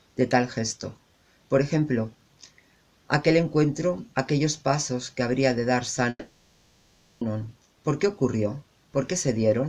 de tal gesto. Por ejemplo, Aquel encuentro, aquellos pasos que habría de dar Sanon, ¿por qué ocurrió? ¿Por qué se dieron?